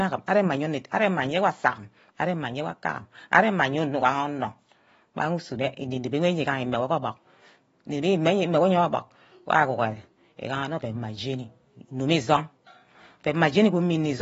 aye uwase amme, aremme aye uwaka, areme mma aye onor uga onor gba wor usunor ene-nep urumor ke orbuck, imene yene uyugu orbork wa aghure igahanne oven mme jeni inume isong, oven mma jeni wumi